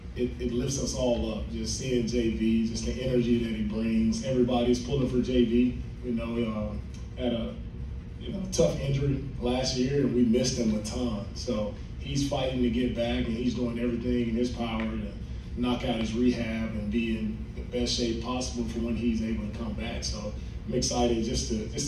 it, it lifts us all up. Just seeing JV, just the energy that he brings. Everybody's pulling for JV. You know, uh, um, at a you know, tough injury last year, and we missed him a ton. So he's fighting to get back, and he's doing everything in his power to knock out his rehab and be in the best shape possible for when he's able to come back. So I'm excited just to just